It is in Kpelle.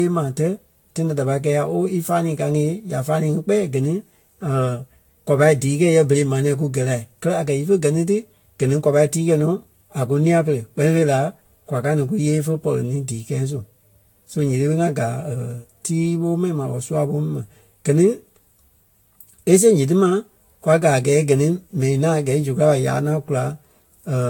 ma tɛ̀ tãi ta da pai kɛɛ ya ooo í fanii ká ŋí aa ya fanii ŋí kpɛɛ gɛ ni kwa pai díi kɛi yɛ berei maa nɛ̃ɛ kú gɛ lai. Kɛ́lɛ a kɛ̀ ífe gɛ ni ti gɛ ni kwa pai tíi kɛi nɔ a kú nîa pere kpɛ́ni fêi la kwa káa ní kúyee fe pɔri ní díi kɛɛ su. So nyiti ɓé ŋa gaa tii ɓo mɛni ma or sûa ɓo mɛni ma. Gɛ ni e siɣe nyiti ma kwa gaa a gɛɛ gɛ ni mɛni ŋaŋ gɛi í zu kulâi ɓa ya ŋaŋ kula